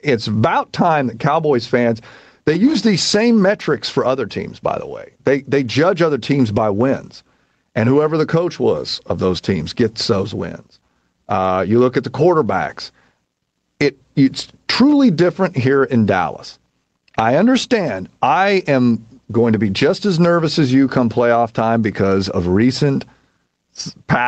it's about time that Cowboys fans they use these same metrics for other teams, by the way. They they judge other teams by wins, and whoever the coach was of those teams gets those wins. Uh, you look at the quarterbacks. It it's truly different here in Dallas. I understand. I am going to be just as nervous as you come playoff time because of recent